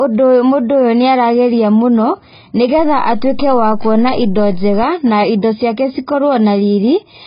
mũndũ ũyũ nĩ arageria mũno, nĩgetha atuĩke wa kuona indo njega na indo ciake cikorwo na riri,